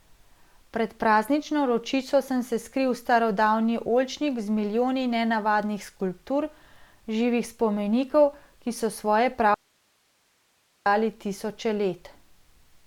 Pred praznično vročico sem se skril v starodavni oljčnik z milijoni nenavadnih skulptur, živih spomenikov, ki so svoje klesali tisoče let.